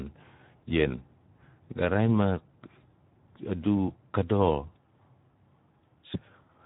ian. Ga raain ma a du ka doxo.